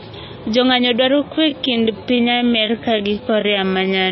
Jong`anyoo dwaro kwee kind piny Amerka gi Korea